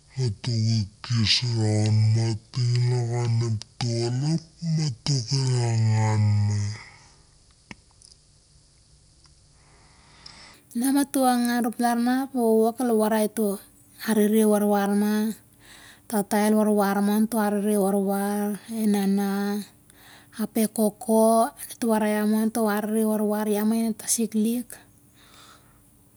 Mato palas ka bua inan mata ap an ep sarere ap mato ki an mato araring ting an rumai lotu. Mato kel araring tong an rumai lotu. Ep ap mato mato. Mato kes raon ma ting an lakan ep tewel ap mato ki angan aia. Na mato angan rop lar na ape wowo kel warai ma to arere into warwar ma, e tat ape nance e koko iau maine tasik lik